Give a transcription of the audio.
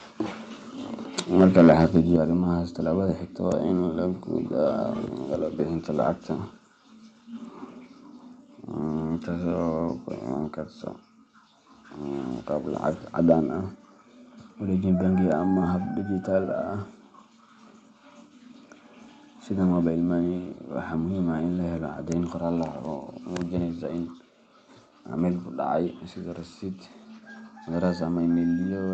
Marka la xaqiijiyo arrimahaas, tallaabada xigta waa in la guda galaa bixinta lacagta, taas oo ku imaan karta qaab lacag caddaan ah, wareejin bangi, ama hab digitalka ah sida mobile money. Waxaa muhiim ah in la helo caddeyn qoraal ah oo muujinaysa in macaamilku dhacay, sida rasiidh, qandaraas, ama email la